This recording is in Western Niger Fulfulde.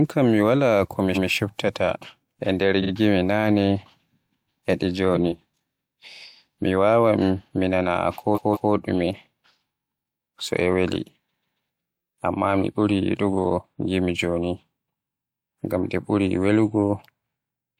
kam mi wala komi chubtata e nder gimi naane e di joni. Mi wawaan mi naana koɗume, so e weli. Amma mi ɓuri yiɗugo gimi joni, ngam ɗi ɓuri welugo